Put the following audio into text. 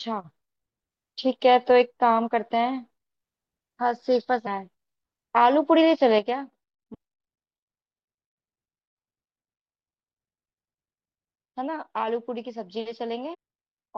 अच्छा ठीक है तो एक काम करते हैं हाँ सेफा है आलू पूरी ले चले क्या है ना आलू पूरी की सब्जी ले चलेंगे